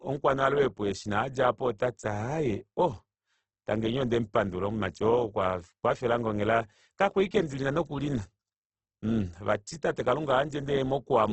omukanaluhepo eshi nee adja aapo otati ohoo tangeni ondemupandula omumati oo okwakwafelange onghela kakwali ashike ndilina nokulina mhh vati tatekalunga ohayandje nee mokuhamonika